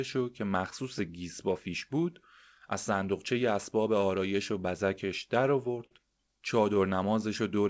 رو که مخصوص گیس بافیش بود از صندوقچه اسباب آرایش و بزکش در آورد چادر نمازش و دور